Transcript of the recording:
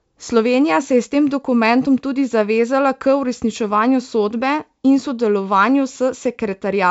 Slovenija se je s tem dokumentom tudi zavezala k uresničevanju sodbe in sodelovanju s sekretariatom